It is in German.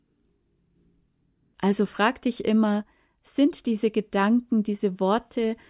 Also frag dich immer, sind diese Gedanken, diese Worte